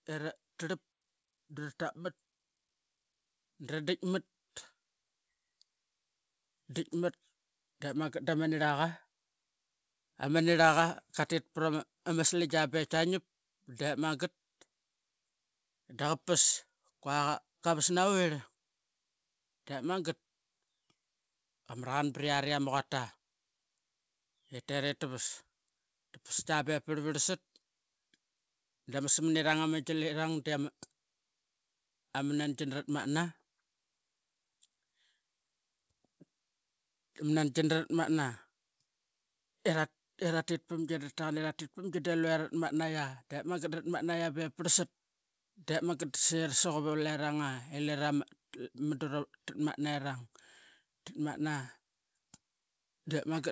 erarlp da ra tap mat dit mat, ditmat dep magat da ma nir laqa ama nir laqa katit prama sligia ba ianip dep magat, da qa pas ku a qa qavas navirl dep magat da qa mara qan braiart ama quata eterip tapas tia be parlvarl sat dama samanirang ama dilirang de ama ama nangina ratmatna. Amananina ratmatna era eratit pamgi delue rat matnata dep magat dramat naia be parlsat dep magat dise rasuqup leranga ilirama i madu tatmatna, dep magat